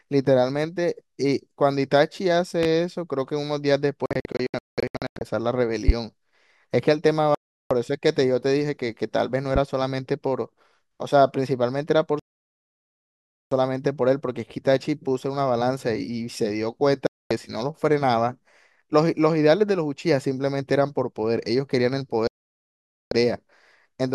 literalmente, y cuando Itachi hace eso, creo que unos días después es que ellos iban, ellos iban a empezar la rebelión. Es que el tema por eso es que te, yo te dije que, que tal vez no era solamente por, o sea, principalmente era por solamente por él, porque es que Itachi puso en una balanza y, y se dio cuenta que si no los frenaba, los, los ideales de los Uchiha simplemente eran por poder, ellos querían el poder, aldea.